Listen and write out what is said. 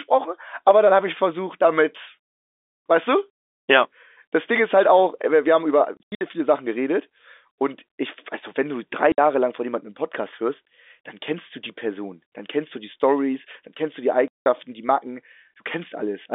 angesprochen, aber dann habe ich versucht, damit, weißt du? Ja. Das Ding ist halt auch, äh, wir haben über viele, viele Sachen geredet. Und ich, also wenn du drei Jahre lang von jemandem einen Podcast hörst, dann kennst du die Person, dann kennst du die Stories, dann kennst du die Eigenschaften, die Macken, du kennst alles.